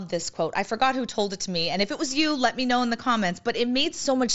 this quote. I forgot who told it to me. And if it was you, let me know in the comments, but it made so much